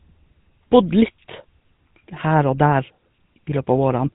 Bodd litt her og der i løpet av årene.